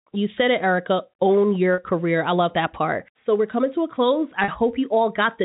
you said it, Erica. Own your career. I love that part. So we're coming to a close. I hope you all got the